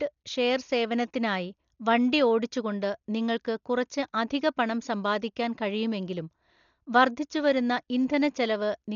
share സേവനത്തിനായി വണ്ടി ഓടിച്ചുകൊണ്ട് നിങ്ങൾക്ക് കുറച്ച് അധിക പണം സമ്പാദിക്കാൻ കഴിയുമെങ്കിലും, വർദ്ധിച്ചുവരുന്ന ഇന്ധനച്ചെലവ്